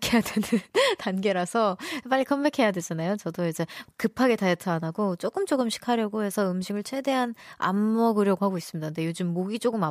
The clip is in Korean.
되는 단계라서 빨리 컴백해야 되잖아요. 저도 이제 급하게 다이어트 안 하고 조금 조금씩 하려고 해서 음식을 최대한 안 먹으려고 하고 있습니다. 근데 요즘 목이 조금